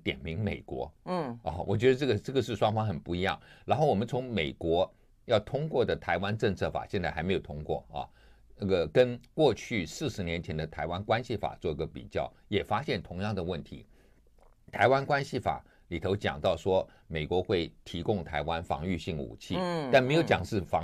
点名美国，嗯，啊，我觉得这个这个是双方很不一样。然后我们从美国要通过的台湾政策法现在还没有通过啊，那个跟过去四十年前的台湾关系法做个比较，也发现同样的问题。台湾关系法里头讲到说，美国会提供台湾防御性武器，嗯，但没有讲是防